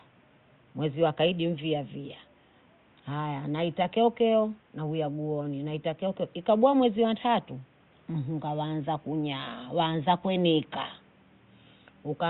mweziwa kaidi mvya vya. Naitakeokeo na uyaguoni, naitakeokeo. Ikabuwa mweziwa hatatu, mga wanza kunya, wanza kwenika. Ukanza